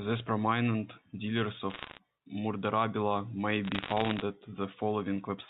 These prominent dealers of murderabilia may be found at the following